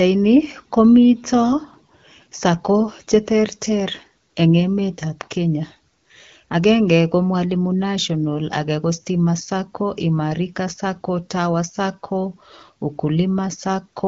nii komitaa savings and credit cooperative society che terter eng emet ab Kenya agenge, ko mwalimu sacco, age ko stima sacco, age ko imarisha sacco ,tower sacco ,ukilima sacco,